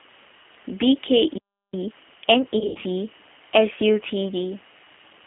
B K E N A C S U T D